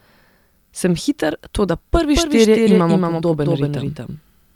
Sem hiter, toda prvi štirje imamo podoben ritem.